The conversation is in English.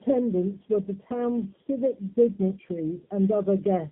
attendance were the town's civic dignitaries and other guests.